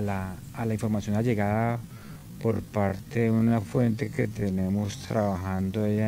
información allegada por parte de una fuente que tenemos trabajando allá